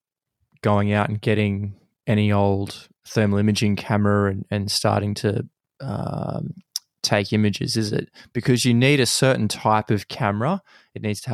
going out and getting any old thermal imaging camera and, and starting to um, take images, is it? Because you need a certain type of camera, it needs to